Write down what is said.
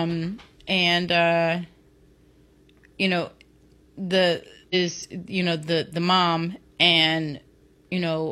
Um and uh you know the is you know the the mom and you know